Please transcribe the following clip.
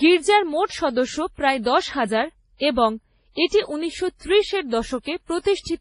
গির্জার মোট সদস্য প্রায় দশ হাজার এবং এটি ঊনিশশো ত্রিশের দশকে প্রতিষ্ঠিত